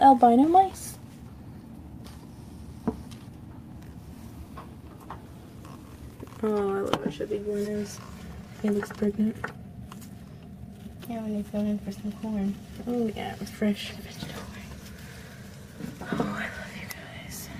albino mice. Oh, I love how chubby Glen is. He looks pregnant. Yeah, we need to go in for some corn. Oh yeah, fresh vegetable. Oh, I love you guys.